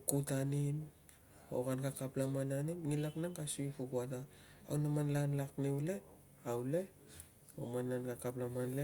kut anim o kan kakap laman anim, nginlak nang ka sui pok ua ta, au man nan lak niu le, au le? O man nan kakap laman le,